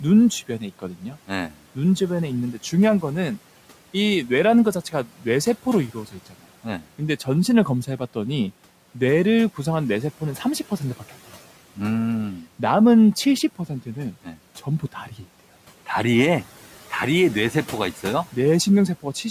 눈 주변에 있거든요. 네. 눈 주변에 있는데 중요한 거는 이 뇌라는 것 자체가 뇌세포로 이루어져 있잖아요. 네. 근데 전신을 검사해봤더니 뇌를 구성한 뇌세포는 30%밖에 안 된대요. 음. 남은 70%는 네. 전부 다리에 있대요. 다리에? 다리에 뇌세포가 있어요? 뇌신경세포가